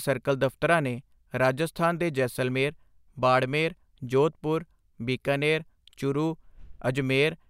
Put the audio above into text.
circle ਦਫ਼ਤਰਾਂ ਨੇ ਰਾਜਸਥਾਨ ਦੇ ਜੈਸਲਮੇਰ, ਬਾੜਮੇਰ, ਜੋਧਪੁਰ, ਬੀਕਾਨੇਰ, ਚੁਰੂ, ਅਜਮੇਰ,